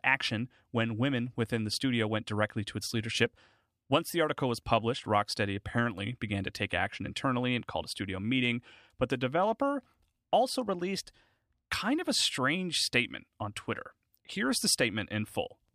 action when women within the studio went directly to its leadership. Once the article was published, Rocksteady apparently began to take action internally and called a studio meeting, but the developer also released kind of a strange statement on Twitter. Here's the statement in full.